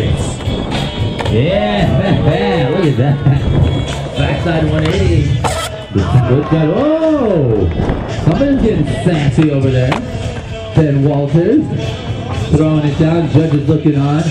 Yeah, look at that. Backside 180. Oh! Somebody's getting sassy over there. Ben Walters throwing it down. Judges looking on.